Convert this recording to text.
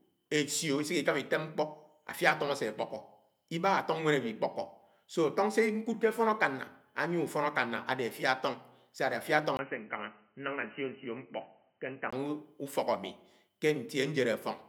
esio iseke ikámá itém mkpọ́ afia atọng ase kpọko ibáhá atọng ñwén awihi ikpọ́kó so atóng sé ñkud ke afón akáná, ányié ufon àkáná adé afia àfóng sá-ade afia atóng asé ñkámá náñga ñsio-ñsio ñkpo ke ñkañg ùfọk ámi, ké